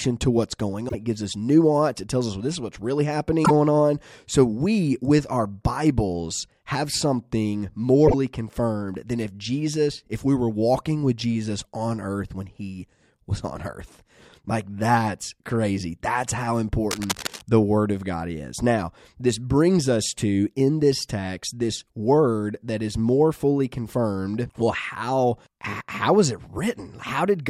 to what's going It gives us nuance. It tells us well, this is what's really happening. going on. So we, with our Bibles, have something more fully confirmed than if Jesus, if we were walking with Jesus on earth when he was on earth. Like that's crazy. That's how important the word of God is. Now, this brings us to in this text, this word that is more fully confirmed well how how was it written? How did